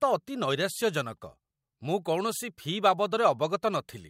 ତ ଅତି ନୈରାଶ୍ୟଜଣକ! ମୁଁ କୌଣସି ଫି' ବାବଦରେ ଅବଗତ ନଥିଲି।